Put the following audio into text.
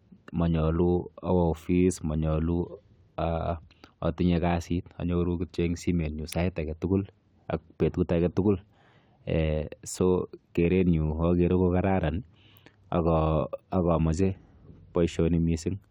manyolu awo ofice manyolu ah atinye kasit. Anyoru kityo eng simenyu sait aketukul ak betut aketukul. Eh so kerenyu akere kokararan ak ah ak amoche boisioni mising